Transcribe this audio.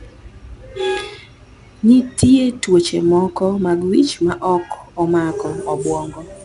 Nitie tuoche moko mag wich ma ok omako obwongo.